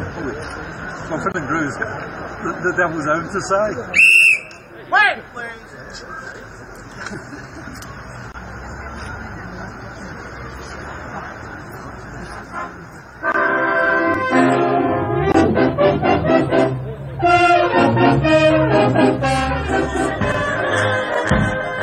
Phil and Drew's got the, the devil's own to say.